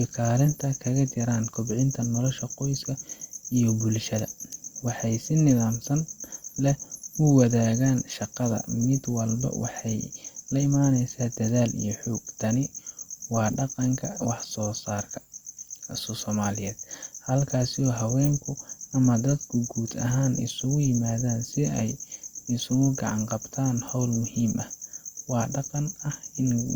kaalinta ay kaga jiraan kobcinta nolosha qoyska iyo bulshada. Waxay si niyadsami leh u wadaagaan shaqada, mid walbana waxay la imaanaysaa dadaal iyo xoog. Tani waa dhaqanka ah wax soosarka oo Soomaaliyeed, halkaas oo haweenku ama dadku guud ahaan isugu yimaadaan si ay isugu gacan qabtaan howl muhiim ah. Waa dhaqan ah in